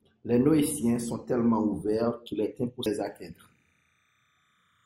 Les Noétiens sont tellement ouverts qu’il est impossible les atteindre.